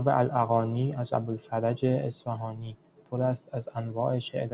الاغانی از ابوالفرج اصفهانی پر است از انواع شعر